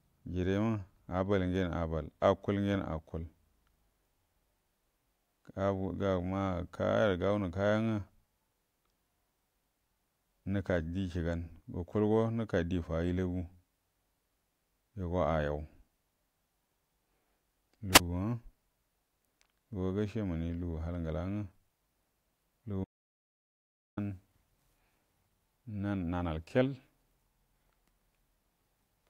jire ma abalgyen abal, akuelgyen akuel, gama ka’a ga’ra’ ngawunə kaya ngwə nəka die cəagan gukuəlaw go nəkadie fa ilaguə yuogo ayau lugunwa gace minie lugu halan yəla ngwə lugu nal nalan kel,